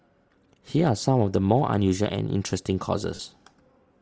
here are some of the more unusual and interesting courses